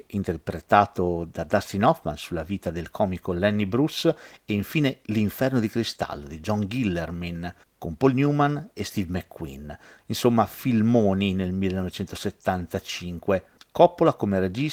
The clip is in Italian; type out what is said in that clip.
interpretato da Dustin Hoffman sulla vita del comico Lenny Bruce e infine L'inferno di cristallo di John Gillermin con Paul Newman e Steve McQueen. Insomma, filmoni nel 1975. Coppola come regista